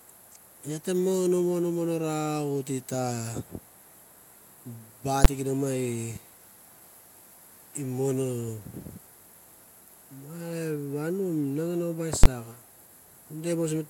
et ta mon mon rau vanu mi nginue bai stap. Bu bek